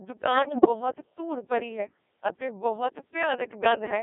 ਦੁਕਾਨ ਬਹੁਤ ਧੂੜ ਭਰੀ ਹੈ ਅਤੇ ਬਹੁਤ ਭਿਆਨਕ ਗੰਧ ਹੈ।